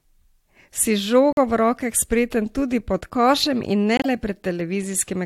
Si z žogo v rokah spreten tudi pod košem in ne le pred televizijskim